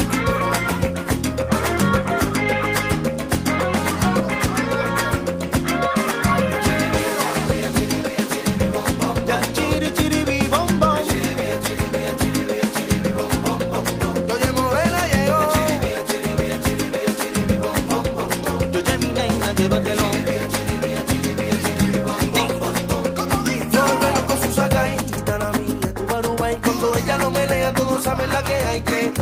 llévatelo. Volvelo con su sacaíta, la mía, tu baruba y cuando ella lo menea, todos saben la que hay que.